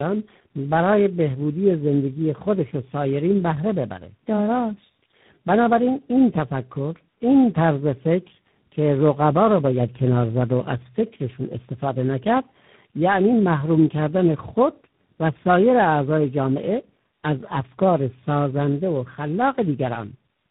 برای بهبودی زندگی خودش و سایرین بهره ببره درست. بنابراین این تفکر این طرز فکر که رقبا را باید کنار زد و از فکرشون استفاده نکرد یعنی محروم کردن خود و سایر اعضای جامعه از افکار سازنده و خلاق دیگران